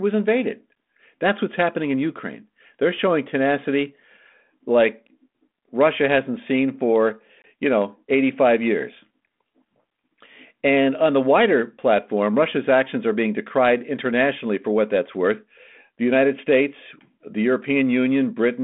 was invaded. That's what's happening in Ukraine. They're showing tenacity like Russia hasn't seen for, you know, 85 years. And on the wider platform, Russia's actions are being decried internationally for what that's worth. The United States, the European Union, Britain,